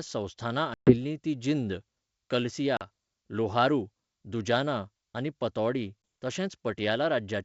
संस्थानां आशिल्लीं तीं जिंद, कलसिया, लोहारू, दुजाना आनी पतौडी, तशेंच पटियाला राज्याचे